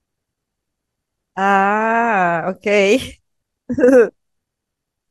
Ah, ok.